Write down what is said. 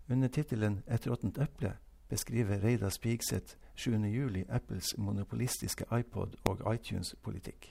Under tittelen "Et råttent eple" beskriver Reidar Spigseth 7. juli Apples monopolistiske iPod- og iTunes-politikk.